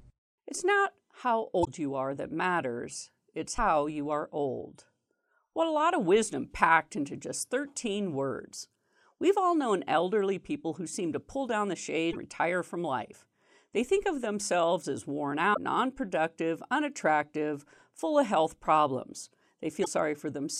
It's not how old you are that matters, it's how you are old. What a lot of wisdom packed into just 13 words. We've all known elderly people who seem to pull down the shades retire from life. They think of themselves as worn out, non productive, unattractive, full of health problems. They feel sorry for